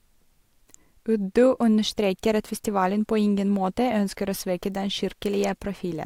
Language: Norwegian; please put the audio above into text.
Uddu understreker at festivalen på ingen måte ønsker å svekke den kirkelige profilen.